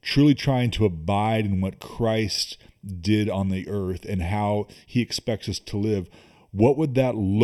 truly trying to abide in what Christ did on the earth and how he expects us to live, what would that look